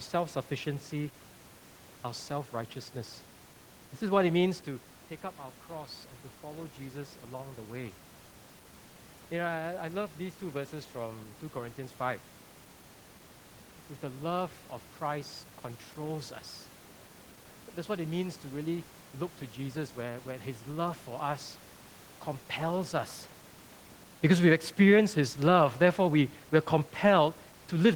self sufficiency, our self righteousness. This is what it means to take up our cross and to follow Jesus along the way. You know, I, I love these two verses from 2 Corinthians 5. It says, The love of Christ controls us. Right? That's what it means to really look to Jesus, where, where his love for us compels us because we've experienced His love. Therefore, we, we are compelled to live